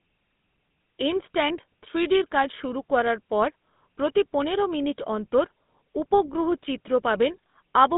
instant থ্রিডির কাজ শুরু করার পর প্রতি পনেরো মিনিট অন্তর উপগ্রহ চিত্র পাবেন